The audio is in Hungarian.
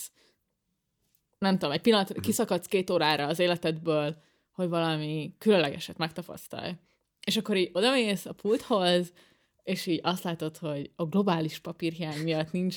nem tudom, egy pillanat, mhm. kiszakadsz két órára az életedből, hogy valami különlegeset megtapasztalj. És akkor így odamész a pulthoz, és így azt látod, hogy a globális papírhiány miatt